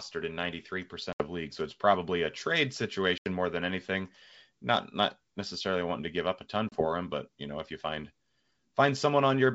rostered in 93% of leagues, so it's probably a trade situation more than anything. Not not necessarily wanting to give up a ton for him, but you know, if you find find someone on your